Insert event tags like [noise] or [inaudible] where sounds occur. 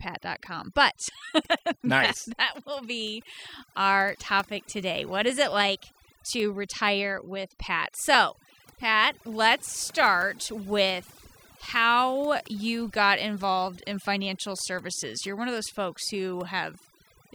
retirewithpat.com but [laughs] nice that, that will be our topic today what is it like to retire with pat so pat let's start with how you got involved in financial services you're one of those folks who have